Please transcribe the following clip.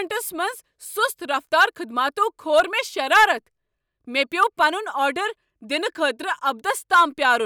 منٛز سُست رفتار خدماتو كھور مے٘ شرارتھ ۔ مےٚ پیوٚو پنن آرڈر دنہٕ خٲطرٕ ابدس تام پیٛارٖن۔